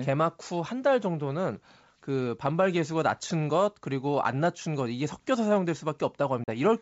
개막 후 한 달 정도는 그 반발 계수가 낮춘 것 그리고 안 낮춘 것 이게 섞여서 사용될 수밖에 없다고 합니다. 이럴